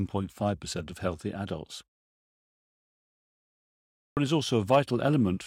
97.5% of healthy adults. Boron is also a vital element